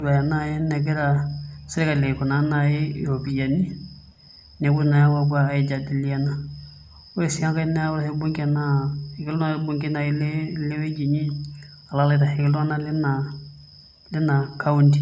aduaya enegira serkali aikunaa nai ropiani nepuo nai apu aijadiliana ore sii enkae naa ore bunge naa ore nai olbungei Le lewueji inyi alo aitasheliki iltungana Nina kaunti